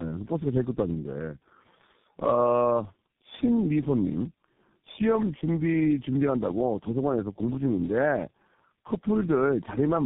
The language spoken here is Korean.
그 버스가 자기 것도 아닌데 아 신미소님, 시험 준비 준비한다고 도서관에서 공부 중인데 커플들 자리만